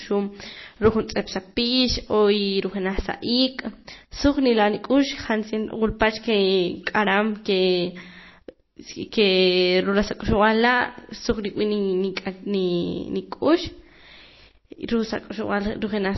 ruu' juntz'ip sa pix o y ruu' jenaj sa iik suq nila' nik'ux han si wula pach ke ka'ram ke kee suu' la sa k'uxb'al laa' suq riwii' nik'ar nii nik'ux ruu' sak'uxb'al ruu' jenaj